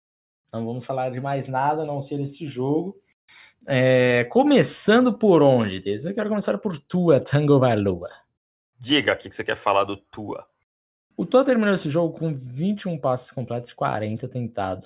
Não vamos falar de mais nada, a não ser esse jogo. É, começando por onde, Deus? Eu quero começar por Tua Tango Valua. Diga, o que você quer falar do Tua? O Tua terminou esse jogo com 21 passes completos e 40 tentados.